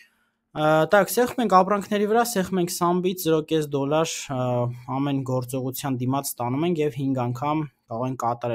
Так, սեղմենք ապրանքների վրա, սեղմենք սամբից 0.5 դոլար ամեն գործողության դիմաց ստանում ենք եւ 5 անգամ կարող ենք կատարել